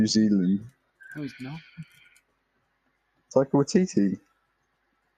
Zealand. No, he's not. Taika Waititi.